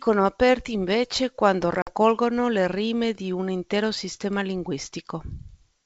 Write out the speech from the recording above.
dicono aperti, invece, quando raccolgono le rime di un intero sistema linguistico.